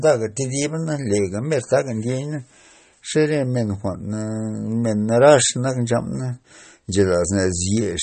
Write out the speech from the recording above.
nda ga thidiba na per mer taga ndiey xe re men jwa'n a men narax nak gabna nchelasna zyexa